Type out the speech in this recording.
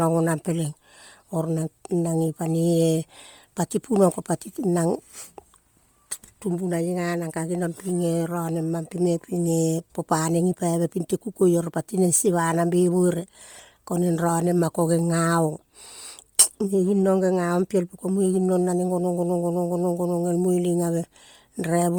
Bonong onang, peleng oro nange panoi eh, pati puonuong ko pati ti nang tung bunaie gonang ka geniong ping eh. Rone mam pe me ping eh popa neng gipaive ping te kukoi oro pati. Neng sie manang be buere ko neng ronem ma ko. Genga ong. Muge gignong, gonong genga ong peil pe ko muge ginong naneng gonong, gonong gonong gel mueleng ave.